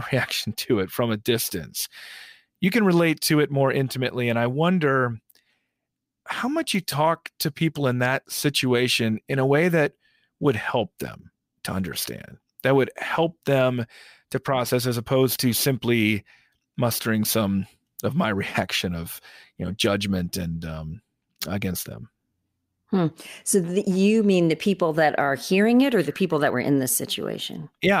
reaction to it from a distance. You can relate to it more intimately, and I wonder how much you talk to people in that situation in a way that would help them to understand, that would help them to process, as opposed to simply mustering some of my reaction of you know judgment and um, against them. Hmm. So the, you mean the people that are hearing it, or the people that were in this situation? Yeah,